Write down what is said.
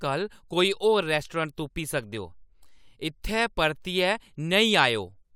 कल्ल कोई होर रेस्टोडेंट तुप्पी सकदे ओ। इत्थै परतियै नेईं आएओ ।